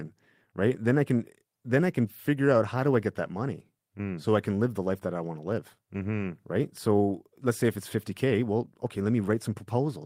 right? Then I can then I can figure out how do I get that money mm. so I can live the life that I want to live, mm-hmm. right? So let's say if it's 50k, well, okay, let me write some proposals,